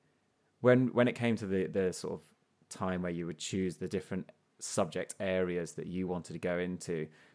when when it came to the the sort of time where you would choose the different subject areas that you wanted to go into,